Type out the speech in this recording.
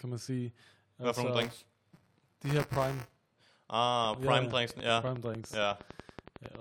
kan man sige. Hvad for nogle altså, drinks? De her Prime, Ah, prime ja. drinks. ja. Prime drinks. Ja. Ja,